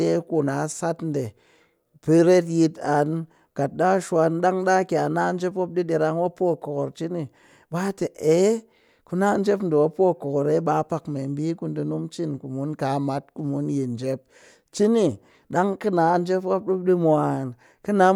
rye kuna sat ɗe pee retyit, kat ɗaa shwan ɗang ɗaa ki'a na njep mop ɗi diarang mop poo kokor chini ɓaa tɨ a kuna njep ɗe mop kokor eeh ɓaa pak meɓi ku ɗini mu cin kumun ka mat yi njep, cini ɗang kɨ na njep mop ɗi mwan kɨna